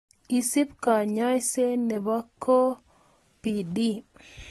Isuub kanyayse nebo COPD